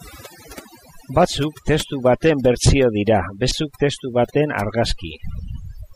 Batzuk testu baten bertsio dira, batzuk testu baten argazki.